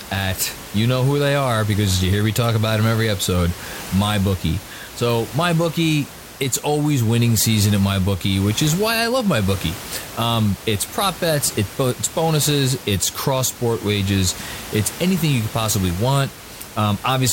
at you know who they are because you hear me talk about them every episode. My bookie. So my bookie it's always winning season at my bookie, which is why I love my bookie. Um, it's prop bets, it, it's bonuses, it's cross sport wages, it's anything you could possibly want. Um, obviously,